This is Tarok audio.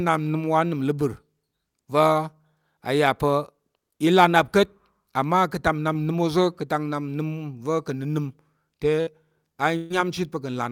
nnap nnəm wa anəmləbər va̱ i là np ka̱t amma ka̱ atak nnap nnəm oza̱ ka̱ atak nnap nnəm va̱ ka̱ nnənəm te ayam chit pa̱ ka̱ nlà